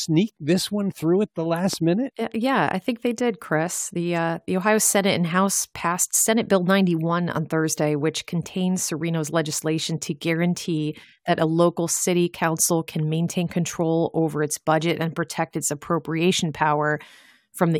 sneak this one through at the last minute? Uh, yeah, I think they did, Chris. The uh, the Ohio Senate and House passed Senate Bill 91 on Thursday, which contains Cirino's legislation to guarantee that a local city council can maintain control over its budget and protect its appropriation power from the